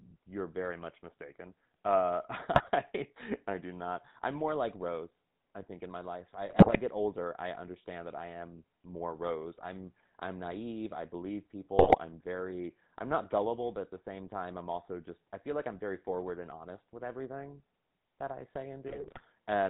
you're very much mistaken. Uh, I, I do not. I'm more like Rose. I think in my life, I, as I get older, I understand that I am more Rose. I'm I'm naive. I believe people. I'm very I'm not gullible, but at the same time, I'm also just I feel like I'm very forward and honest with everything that I say and do. And